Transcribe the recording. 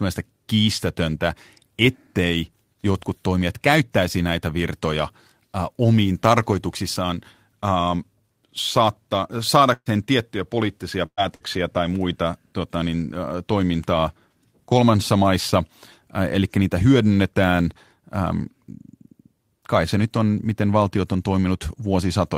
mielestä kiistätöntä, ettei – jotkut toimijat käyttäisi näitä virtoja äh, omiin tarkoituksissaan äh, saatta, saadakseen tiettyjä poliittisia päätöksiä tai muita tota, niin, äh, toimintaa kolmansissa maissa, äh, eli niitä hyödynnetään ähm, kai se nyt on, miten valtiot on toiminut vuosisatoja,